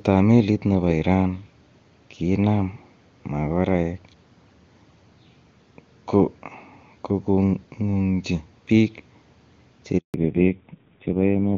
ab melit nebo Iran kinam magoraek, kogong'ung'unchi biik cheribe beek chebo